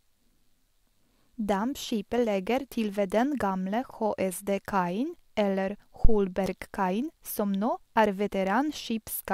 Dampskipet legger til ved den gamle HSD-kaien - eller Holbergkaien - som nå er veteranskipskai.